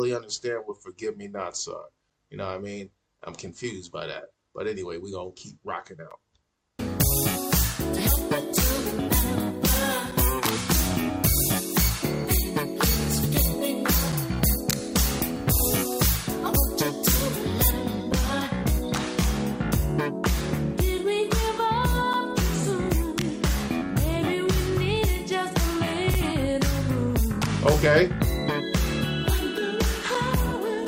really understand what forgive me not, are. You know what I mean? I'm confused by that. But anyway, we're going to keep rocking out. okay?